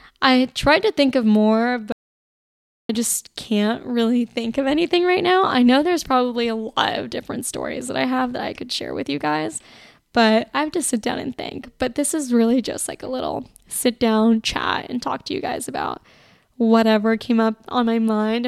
I tried to think of more, but just can't really think of anything right now. I know there's probably a lot of different stories that I have that I could share with you guys, but I have to sit down and think. But this is really just like a little sit down chat and talk to you guys about whatever came up on my mind